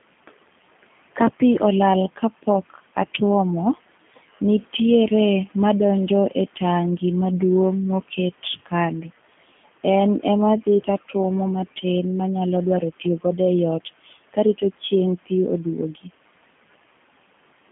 Kapi olal kapok atuomo, nitiere madonjo e tangi maduong' moket kando. En ema adhi tatuomo matin manyalo dwaro tiyo godo ei ot karito chieng' pi oduogi.